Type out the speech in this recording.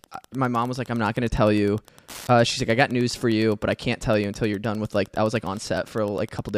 uh, my mom was like, I'm not going to tell you. Uh, she's like, I got news for you, but I can't tell you until you're done with like. I was like on set for like a couple